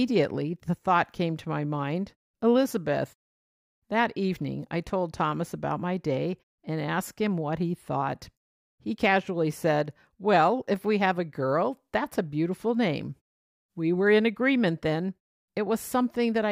Immediately, the thought came to my mind Elizabeth. That evening, I told Thomas about my day and asked him what he thought. He casually said, Well, if we have a girl, that's a beautiful name. We were in agreement then. It was something that I